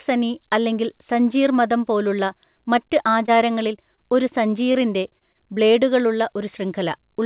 സനി അല്ലെങ്കിൽ സഞ്ജീർ മതം പോലുള്ള മറ്റ് ആചാരങ്ങളിൽ ഒരു സഞ്ജീറിന്റെ (ബ്ലേഡുകളുള്ള ഒരു ശൃംഖല)